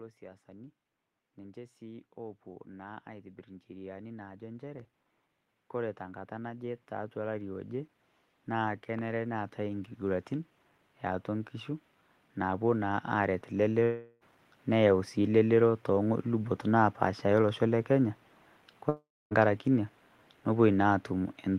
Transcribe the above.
isiasani ninche sii oopuo aitibirr ncheriani naajo enchere kore te nkata naje taatua lari oje naa kenare neatae nkiguratin e atua nkishu naapuo naa aaret lelero neyeu sii lelero too lubot naapaasha e losho le Kenya kore tankaraki inia nopuoi naa aatum